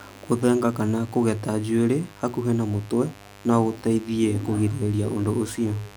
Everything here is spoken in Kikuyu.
Gũthenga kana kũgeta njuĩrĩ hakuhĩ na mũtwe no gũteithie kũgirĩrĩria ũndũ ũcio.